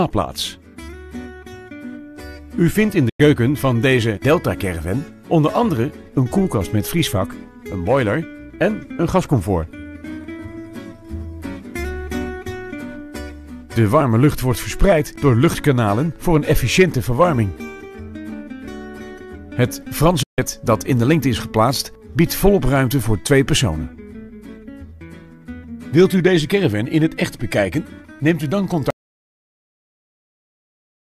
slaapplaats. U vindt in de keuken van deze Delta Caravan onder andere een koelkast met vriesvak, een boiler en een gascomfort. De warme lucht wordt verspreid door luchtkanalen voor een efficiënte verwarming. Het Franse bed dat in de lengte is geplaatst biedt volop ruimte voor twee personen. Wilt u deze caravan in het echt bekijken? Neemt u dan contact